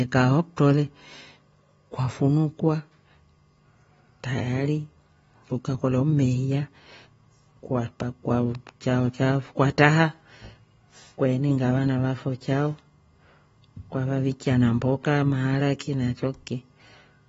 ho kutro le kwafunukwa tayari ukakolya umehiya kwapakua chao chafo kwatraha kwaininga vana vafo chao kwavavichya na mboka maharaki na choki